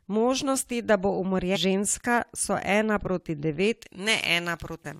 Možnosti, da bo umorjena ženska, so ena proti devet, ne ena proti osem.